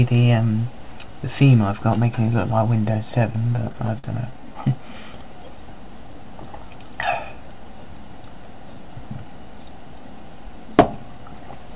the um, the theme I've got making it look like Windows 7, but I don't know.